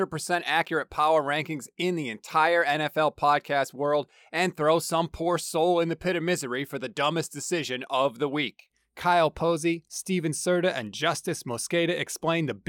100% accurate power rankings in the entire NFL podcast world and throw some poor soul in the pit of misery for the dumbest decision of the week. Kyle Posey, Steven Serta, and Justis Mosqueda explain the